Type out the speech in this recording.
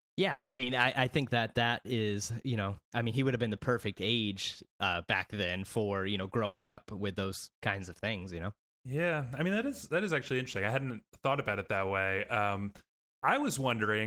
Yeah, mean, I, I think that that is, you know, I mean, he would have been the perfect age uh, back then for you know growing up with those kinds of things, you know. Yeah, I mean that is that is actually interesting. I hadn't thought about it that way. Um, I was wondering,